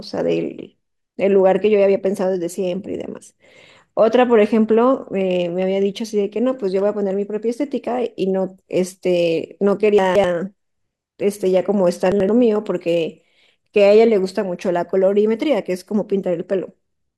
O sea, del, del lugar que yo ya había pensado desde siempre y demás. Otra, por ejemplo, eh, me había dicho así de que, no, pues yo voy a poner mi propia estética y no, este, no quería, este, ya como estar en lo mío porque que a ella le gusta mucho la colorimetría, que es como pintar el pelo.